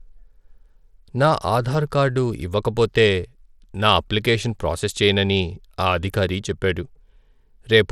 నా ఆధార్ కార్డు ఇవ్వకపోతే, నా అప్లికేషన్ ప్రాసెస్ చేయనని ఆ అధికారి చెప్పాడు. రేపు